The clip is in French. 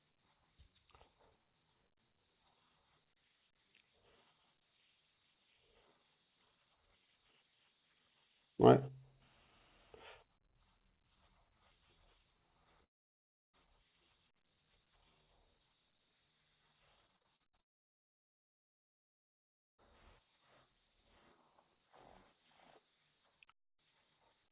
Ouais,